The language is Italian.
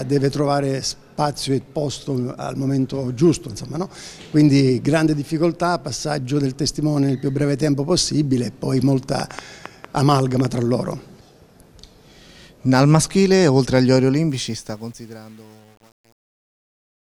deve trovare spazio spazio e posto al momento giusto, insomma, no? quindi grande difficoltà, passaggio del testimone nel più breve tempo possibile e poi molta amalgama tra loro. Al maschile, oltre agli ori olimpici, sta considerando qualche inserimento eventuale?